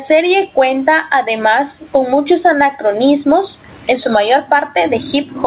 serie cuenta además con muchos anacronismos, en su mayor parte de hip-hop.